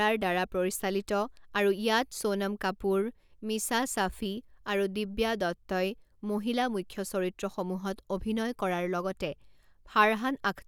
দ্বাৰা পৰিচালিত, আৰু ইয়াত সোণম কাপুৰ, মীছা শ্বাফি আৰু দিব্যা দত্তই মহিলা মুখ্য চৰিত্ৰসমূহত অভিনয় কৰাৰ লগতে ফাৰহান